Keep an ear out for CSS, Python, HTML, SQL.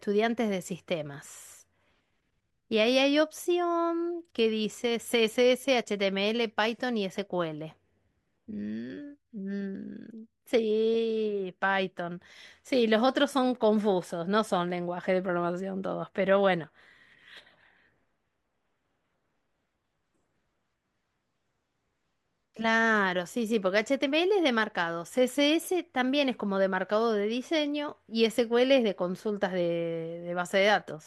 estudiantes de sistemas? Y ahí hay opción que dice CSS, HTML, Python y SQL. Mm, mm, sí, Python. Sí, los otros son confusos, no son lenguaje de programación todos, pero bueno. Claro, sí, sí, porque HTML es de marcado, CSS también es como de marcado de diseño y SQL es de consultas de, de base de datos.